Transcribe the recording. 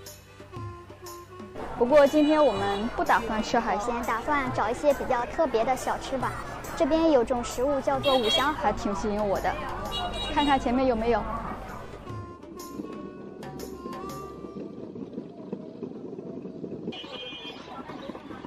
不过今天我们不打算吃海鲜，打算找一些比较特别的小吃吧。这边有种食物叫做五香，还挺吸引我的。看看前面有没有。小